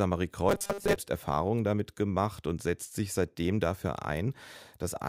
Marie Kreuz hat selbst Erfahrungen damit gemacht und setzt sich seitdem dafür ein, dass